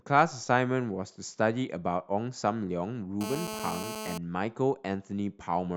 class assignment was to study about Ong Sam Leong Ruben Pang and Michael Anthony Palmer